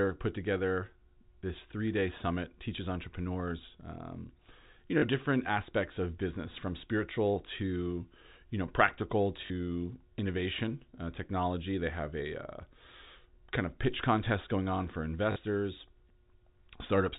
put together this three-day summit. Teaches entrepreneurs, um, you know, different aspects of business, from spiritual to, you know, practical to innovation, uh, technology. They have a uh, kind of pitch contest going on for investors. Startups